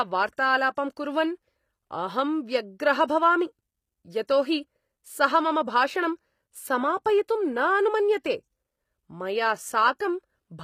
वार्तालापं कुर्वन् अहं व्यग्रः भवामि यतो हि सः मम भाषणं समापयितुं न अनुमन्यते, मया साकं